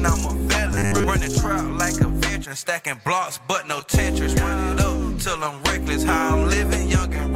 I'm a felon. Running the trap like a veteran, stacking blocks but no Tetris. Run it up till I'm reckless. How I'm living, young and